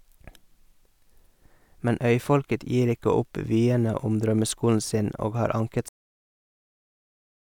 Men øyfolket gir ikke opp vyene om drømmeskolen sin, og har anket